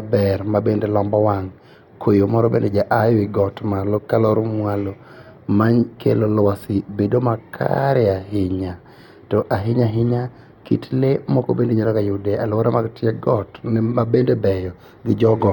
majaber mabende lombo wang'.Koyo moro bende jaaye wii got malo kalor mualo. Mae kelo luasi bedo makare ainya. To ainya ainya kit lee bende nyalogayudre e aluora mag tie got mabende beyo gi jogo